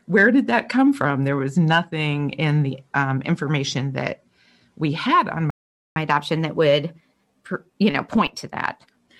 where did that come from? There was nothing in the um, information that we had on my adoption that would, you know, point to that.